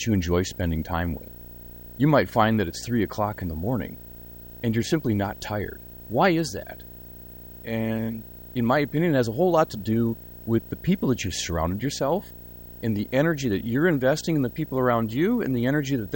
you enjoy spending time with, you might find that it's three o'clock in the morning and you're simply not tired. Why is that? And in my opinion, it has a whole lot to do with the people that you surrounded yourself and the energy that you're investing in the people around you and the energy that